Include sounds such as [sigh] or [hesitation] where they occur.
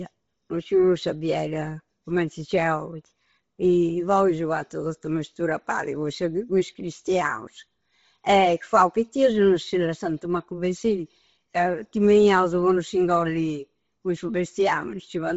non ci fu sa fiera cummenti c'è oi. I [hesitation] fousu fuanta tottusu mesturau appari po. Po is cristiausu. E fuau pittusu e non si lassanta mancu bessiri e, timmeiausu po non s'ingolli cun su bestiammini. Ci fuanta